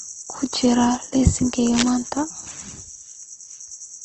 ka jira liiska maanta?